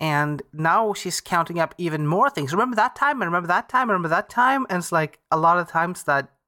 and now she's counting up even more things. Remember that time? I remember that time. I remember that time. And it's like a lot of times that